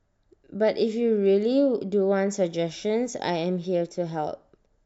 but if you really do want suggestions I am here to help